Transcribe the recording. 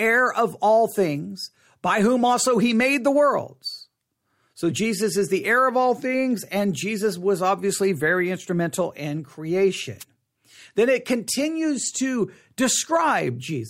heir of all things, by whom also he made the worlds. So Jesus is the heir of all things, and Jesus was obviously very instrumental in creation. Then it continues to describe Jesus